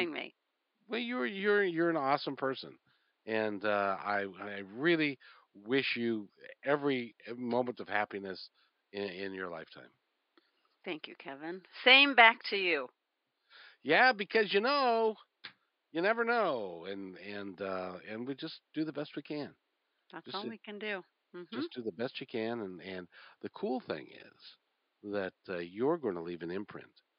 you, me. Well, you're you're you're an awesome person, and uh, I I really wish you every eh, moment of happiness in, in your lifetime. Thank you, Kevin. Same back to you. Yeah, because you know, you never know, and and uh, and we just do the best we can. That's just all we can do. Mm-hmm. Just do the best you can, and and the cool thing is that uh, you're going to leave an imprint.